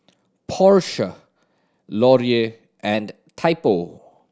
Porsche Laurier and Typo